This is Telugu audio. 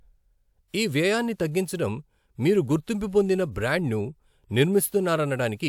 ఈ వ్యయాన్ని తగ్గించడం మీరు గుర్తింపు పొందిన బ్రాండ్ను నిర్మిస్తున్నారనడానికి